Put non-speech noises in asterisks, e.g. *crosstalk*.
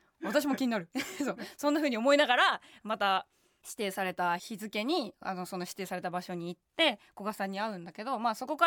私も気になる *laughs* そうそんな風に思いながらまた指定された日付にあのその指定された場所に行って古賀さんに会うんだけど、まあ、そこか